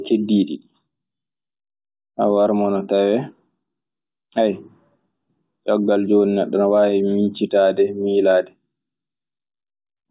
keddii ɗi. Awa waawi ina tawee, eywa caggal jooni neɗɗo ina waawi mijjitaa, milaade.